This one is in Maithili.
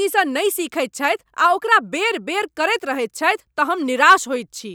गलतीसँ नहि सीखैत छथि आ ओकरा बेर बेर करैत रहैत छथि तऽ हम निराश होइत छी ।